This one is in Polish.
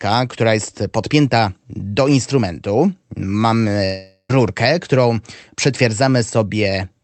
która jest podpięta do instrumentu. Mamy rurkę, którą przetwierdzamy sobie